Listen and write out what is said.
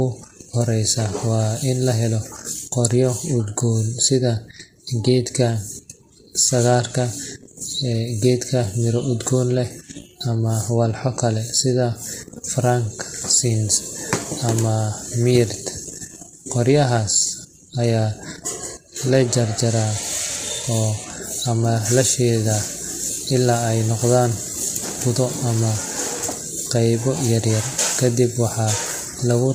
horreysa waa in la helo qoryo udgoon sida geedka sandarka, geed miro udgoon leh, ama walxo kale sida frankincense ama myrrh. Qoryahaas ayaa la jajabiyaa ama la shiidaa ilaa ay noqdaan budo ama qaybo yaryar. Kadib waxaa lagu